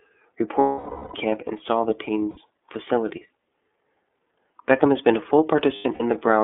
reported camp and saw the team's facilities. Beckham has been a full participant in the Browns'